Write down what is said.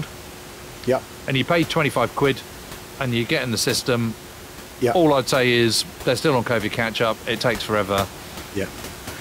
yeah. And you pay 25 quid and you get in the system. Yeah. All I'd say is they're still on COVID catch up. It takes forever. Yeah.